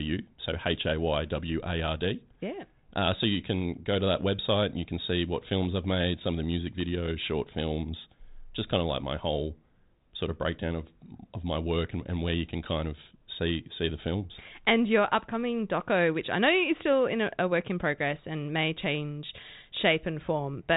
So H A Y W A R D. Yeah. Uh, so you can go to that website and you can see what films I've made, some of the music videos, short films, just kind of like my whole sort of breakdown of, of my work and, and where you can kind of see see the films. And your upcoming doco, which I know is still in a, a work in progress and may change shape and form, but